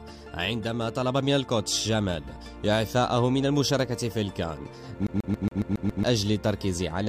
عندما طلب من الكوتش جمال إعفاءه من المشاركة في الكان من أجل التركيز على